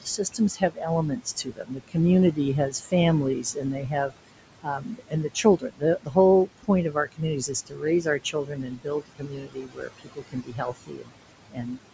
systems have elements to them. The community has families, and they have, um, and the children. The, the whole point of our communities is to raise our children and build a community where people can be healthy and and